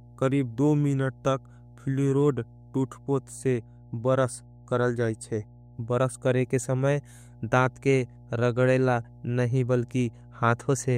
करीब दो मिनट तक। फ्लूरोड टूठपोथ से बरस करल जाएच्छे बरस करेके। समय दात के रगडेला नहीं बलकी हाथो से